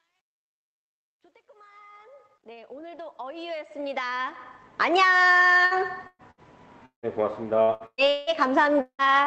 조떼꾸만. 네 오늘도 어이유였습니다. 안녕. 네, 고맙습니다. 네, 감사합니다.